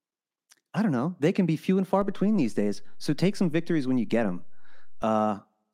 I don't know, they can be few and far between these days. So take some victories when you get them. Uh,